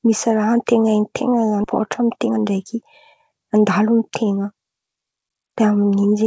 misy raha anten̈ain-ten̈a zany hipoitra ndraiky andalo amin-ten̈a de amininy